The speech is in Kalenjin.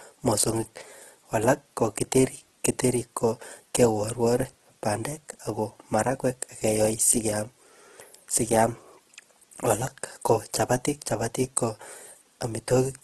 mosonyik, alak ko kiteri, kiteri ko keworwore bandek ako marakwek akeyo sikeyam, alak ko chabatik, chabatik ko omitwogik